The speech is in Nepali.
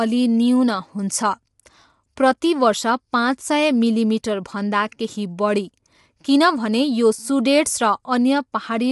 अलि न्यून हुन्छ, प्रति वर्ष पाँच सय मिलिमिटरभन्दा केही बढी, किनभने यो सुडेट्स र अन्य पाहाडी